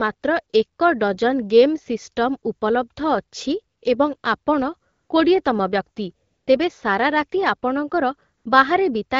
ମାତ୍ର ଏକ dozen game system ଉପଲବ୍ଧ ଅଛି ଏବଂ ଆପଣ କୋଡ଼ିଏ ତମବ୍ୟକ୍ତି, ତେବେ ସାରା ରାତି ଆପଣଙ୍କର ବାହାରେ